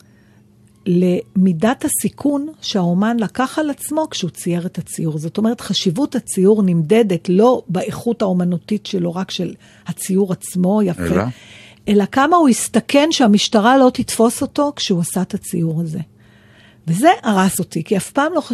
למידת הסיכון שהאומן לקח על עצמו כשהוא צייר את הציור. זאת אומרת, חשיבות הציור נמדדת לא באיכות האומנותית שלו, רק של הציור עצמו, יפה. אלא? אלא כמה הוא הסתכן שהמשטרה לא תתפוס אותו כשהוא עשה את הציור הזה. וזה הרס אותי, כי אף פעם לא